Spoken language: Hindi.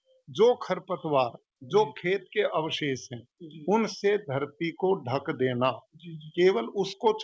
जो खरपतवार जो खेत के अवशेष हैं उनसे धरती को ढक देना केवल उसको